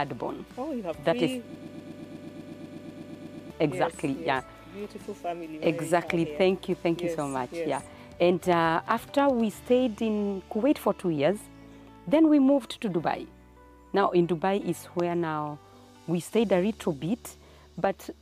born. Oh, you have I Exactly, yes, yes. yeah. Beautiful family. Exactly. Thank you. Thank yes, you so much. Yeah. And uh, after we stayed in Kuwait for two years, then we moved to Dubai. Now in Dubai is where now we stayed a little bit, but